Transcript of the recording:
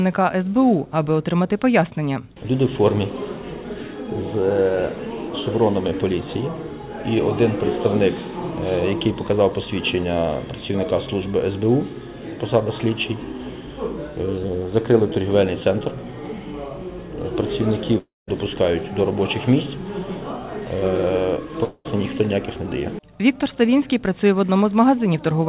представника СБУ, аби отримати пояснення. Люди в формі з е, шевронами поліції і один представник Е, який показав посвідчення працівника служби СБУ, посада слідчий. Е, закрили торгівельний центр. Працівників допускають до робочих місць. Е, пояснень ніхто ніяких не дає. Віктор Ставінський працює в одному з магазинів торговельного